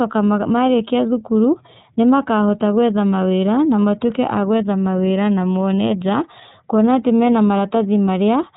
marĩkia thukuru nĩmakahota gwetha mawĩra na methe mawĩra na mone nja kuona mena maratahi marĩa